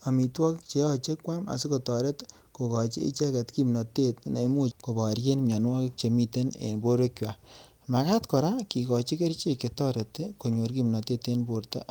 amitwogik che yoche kwam asikotoret kogochi icheget kimnatet neimuch koboryen mianwogik che miten en borwek kwak. Magaat kora kigochi kerichek che toreti konyor kimnatet en borto